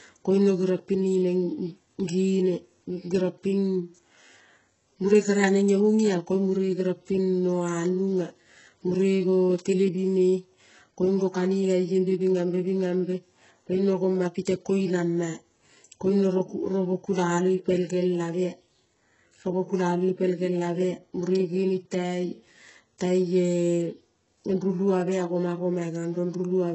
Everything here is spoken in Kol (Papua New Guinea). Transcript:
Koin no gerion nemen gene geronpin mane kere anen iono lal koun mure noanuna mure go televi me-e koin mure go kunina ye be binamb, binambe koin nogoma piten koinama koin no robo kulaloi pei gelabea, robo kuiaioi pei geiabe mure genin tai ruiuobe goma goma gerion rong ruiuobe